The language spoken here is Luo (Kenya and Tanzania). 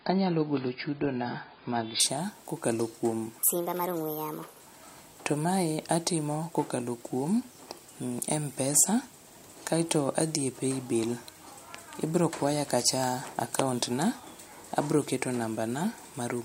anyalo golo chudona mag sha kokalo kuom simba mar ong'we yamo to mae atimo kokalo kuom mpesa kaeto adhi e paybill, ibrokwaya kacha akaontna abroketo nambana mar